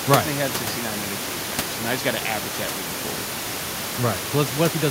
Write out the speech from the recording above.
Right. He hasn't had 69 in a game yet. So now he's got to average that moving forward. Right. So let's. What if he does